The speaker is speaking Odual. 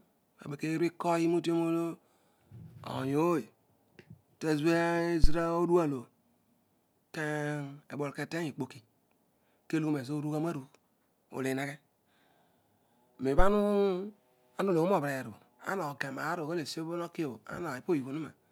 abeken iroution olo ouy ooy kezobho ezera odaal to bhol ketek okpoki keloghom ezo orugh anarugh olideghe nen bho ana oye naar oghol eaobho bho ana kikua bho ana gbi po kiyh ahuna